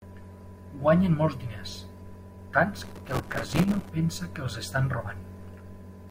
Guanyen molts diners, tants que el casino pensa que els estan robant.